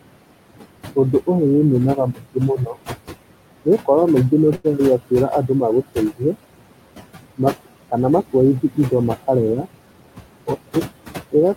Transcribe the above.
Ũndũ ũyũ wĩ mĩnoga mĩingĩ mũno, nĩgũkorũo maingĩ nĩ ũgeragia kwĩra andũ magũteithie, kana makuoithie indo makarega.